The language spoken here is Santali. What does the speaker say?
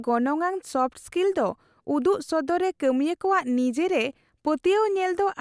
ᱜᱚᱱᱚᱝᱟᱱ ᱥᱚᱯᱷᱴ ᱥᱠᱤᱞ ᱠᱚ ᱩᱫᱩᱜ ᱥᱚᱫᱚᱨ ᱨᱮ ᱠᱟᱹᱢᱤᱭᱟᱹ ᱠᱚᱣᱟᱜ ᱱᱤᱡᱮᱨᱮ ᱯᱟᱹᱛᱭᱟᱹᱣ ᱧᱮᱞ ᱫᱚ